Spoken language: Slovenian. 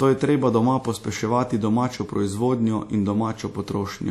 je treba doma pospeševati domačo proizvodnjo in domačo potrošnjo.